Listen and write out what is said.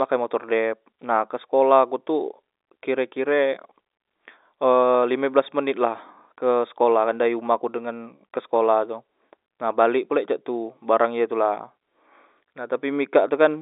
pakek motor dep nah kesekolahku tu kire kire e lime belas menitlah ke sekolahkan dari uma ku dengan kesekolah tu nah balek pulek cak tu bareng ye tula nah tapi mikak tu kan